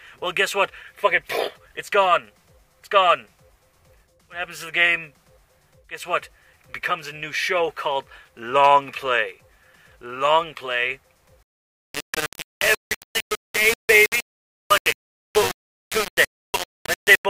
Well, guess what? Fucking, it's gone. It's gone. What happens to the game? Guess what? It becomes a new show called Long Play. Long Play is going to be every single day, baby. Monday, boom. Tuesday, boom. Wednesday,